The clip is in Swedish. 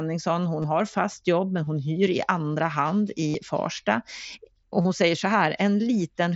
Henningsson, hon har fast jobb men hon hyr i andra hand i Farsta. Och hon säger så här, en liten